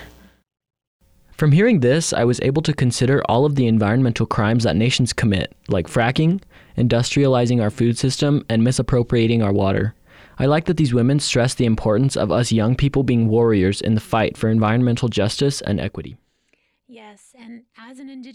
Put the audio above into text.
From hearing this, I was able to consider all of the environmental crimes that nations commit, like fracking, industrializing our food system, and misappropriating our water. I like that these women stress the importance of us young people being warriors in the fight for environmental justice and equity. Yes, and as an